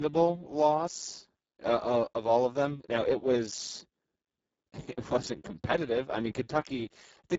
reasonable loss uh, uh of all of them. Now it was, it wasn't competitive. I mean, Kentucky. I think